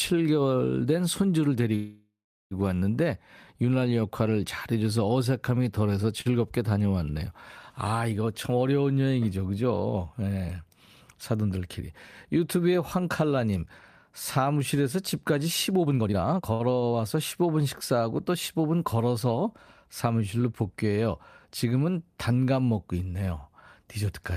37개월 된 손주를 데리고 왔는데, 윤활 역할을 잘해줘서 어색함이 덜해서 즐겁게 다녀왔네요. 아, 이거 참 어려운 여행이죠. 그죠? 예. 네. 사돈들끼리. 유튜브에 황칼라님, 사무실에서 집까지 15분 거리라 걸어와서 15분 식사하고 또 15분 걸어서 사무실로 복귀해요. 지금은 단감 먹고 있네요. 디저트까지